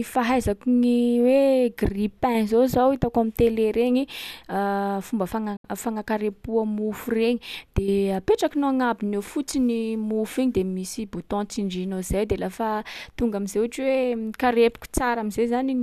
fahaizako gny hoe grille-pain zao zao hitako amy télé regny fomba fagnana- fagnakarepoha mofo regny. De apetrakinao agnabony eo fotsiny i mofo iny de misy bouton tsindrianao zay. De lafa tonga am’zay ohatry hoe mikarepoky tsara am’zay zany iny